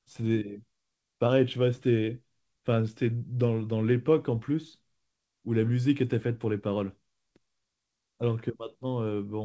C'est des- Pareil, tu vois, c'était... Enfin, c'était dans, dans l'époque, en plus, où la musique était faite pour les paroles. Alors que maintenant, euh, bon...